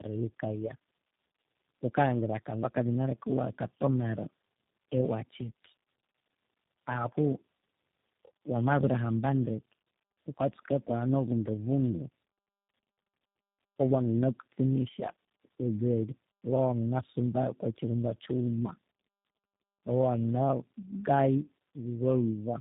eyawukaya wukalhangira akandu kanganaleka yiwakathomera yiwakyitha, ahu wamabirihamba ndeke wukatsuka kolha nobundi bundu obwanganakutsemetsa okwangalhi yiwabya wanganasumbayo oko kyiringo kyighuma yiwanganavungayo lhubalhuba